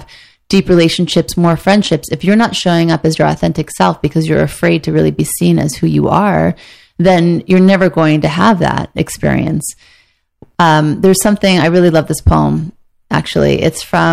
deep relationships, more friendships, if you're not showing up as your authentic self because you're afraid to really be seen as who you are, then you're never going to have that experience. Um, there's something I really love this poem, actually. It's from